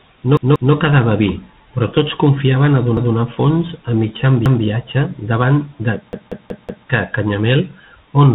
No quedava vi, però tots confiaven a donar fons a mitjan viatge davant de ca Canyamel, on